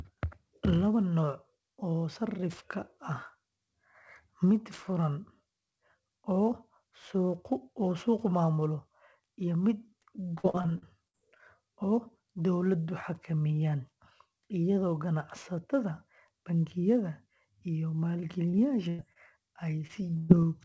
laba nooc oo sarrif ah: mid furan oo suuqu maamulo iyo mid go’an oo dowladuhu xakameeyaan, iyadoo ganacsatada, bangiyada, iyo maalgeliyeyaasha ay si joogto